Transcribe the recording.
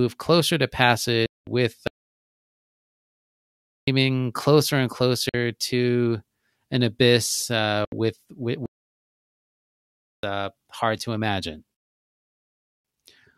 moved closer to passage with seeming closer and closer to an abyss uh, with, with, with uh, hard to imagine.